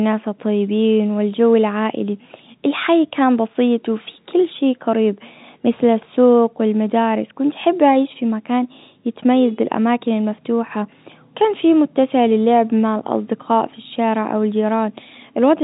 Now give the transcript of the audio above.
بالناس الطيبين والجو العائلي الحلي كان بسيط وفي كل شيء قريب مثل السوق والمدارس كنت احب اعيش في مكان يتميز بالاماكن المفتوحة وكان في متسع للعب مع الاصدقاء في الشارع او الجيران الوضع